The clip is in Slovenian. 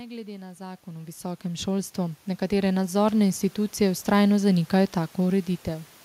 glede na zakon o visokem šolstvu nekatere nadzorne institucije vztrajno zanikajo tako ureditev.